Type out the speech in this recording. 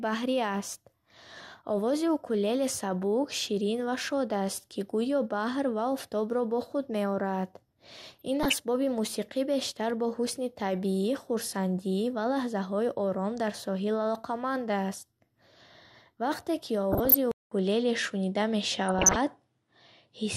баҳрӣ аст. Овози укулеле сабук, ширин ва шод аст, ки гӯё баҳр ва офтобро бо худ меорад. Ин асбоби мусиқӣ бештар бо ҳусни табиӣ, хурсандӣ ва лаҳзаҳои ором дар соҳил алоқаманд аст. Вақте ки овози укулеле шунида мешавад,